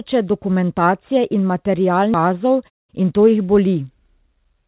dokumentacije in materialnih dokazov, in to jih boli.